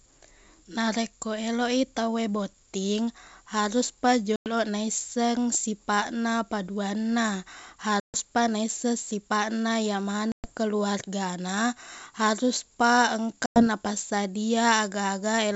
Narekko eloq i tauwe botting haruspa joloq naisseng sipaqna paduanna haruspa naisseng spiaqna iye maneng keluargana haruspa engka napassadia aga-aga